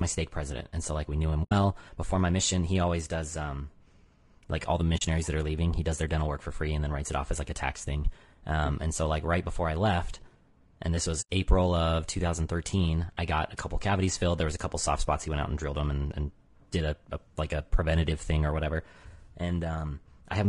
my stake president, and so like we knew him well. Before my mission, he always does um like all the missionaries that are leaving, he does their dental work for free and then writes it off as like a tax thing. Um, and so like right before I left, and this was April of 2013, I got a couple cavities filled. There was a couple soft spots. He went out and drilled them and, and did a, a, like a preventative thing or whatever. And um, I haven't